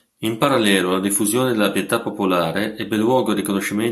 In parallelo alla diffusione della pietà popolare ebbe luogo il riconoscimento